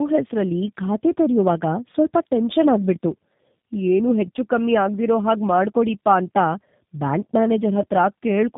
ಹೆಸ್ರಲ್ಲಿ ಖಾತೆ ತೆರ್ಯುವಾಗ ಸ್ವಲ್ಪ ಟೆನ್ಷನ್ ಆಗ್ಬಿಡ್ತು‌, ಏನೂ ಹೆಚ್ಚೂಕಮ್ಮಿ ಆಗ್ದಿರೋ ಹಾಗ್ ಮಾಡ್ಕೊಡೀಪ್ಪ ಅಂತ ಬ್ಯಾಂಕ್‌ ಮ್ಯಾನೇಜರ್‌ ಹತ್ರ ಕೇಳ್ಕೊಂಡೆ.